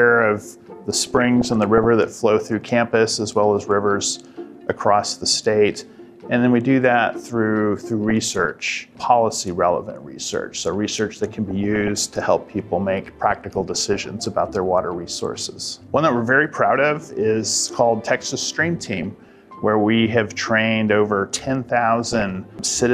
care of the springs and the river that flow through campus as well as rivers across the state. And then we do that through, through research, policy relevant research. So, research that can be used to help people make practical decisions about their water resources. One that we're very proud of is called Texas Stream Team, where we have trained over 10,000 citizen